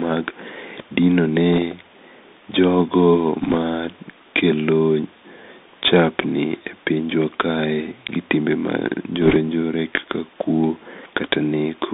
mag dino ne jogo makelo chapni e pinywa kae gi timbe mag njore njore kaka kuo kata neko.